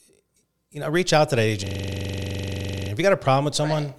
you know, reach out to that agent if you got a problem with someone, right.